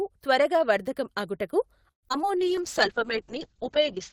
త్వరగా వర్థకం అగుటకు అమ్మోనియం సల్ఫమేట్ ని ఉపయోగిస్తారు.